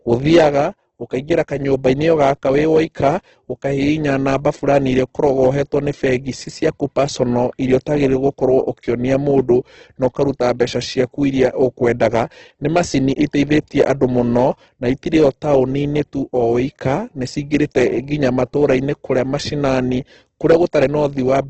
Ũthiaga ũkaingĩra kanyũmba-inĩ o gaka wĩ woika, ũkahihinya namba o fulani irĩa ũkoragwo ũhetwo nĩ bengi ci ciaku personal irĩa ũtaagĩrĩirwo gũkorwo ũkĩonia mũndũ, na ũkaruta mbeca ciaku irĩa ũkwendaga. Nĩ macini iteithĩtie andũ mũno na itirĩ o taũni-inĩ tuu o wika, nĩ cingĩrĩte nginya matũũra-inĩ kũrĩa mashinani kũrĩa gũtarĩ na ũthii wa